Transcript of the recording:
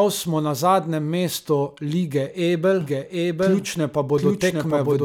smo na zadnjem mestu Lige Ebel, ključne pa bodo tekme v